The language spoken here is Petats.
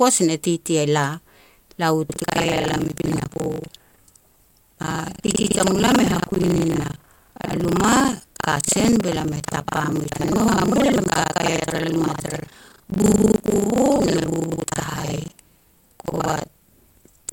poaj ne titi e la, la u ti kaia lam i pinapo. A titi tamulam e hakui nin a luma kajen be lam e tapa mua i tanou. Hamua lam i kaka yah tara luma tere bubu Kubo ne bubu Tahai. Kova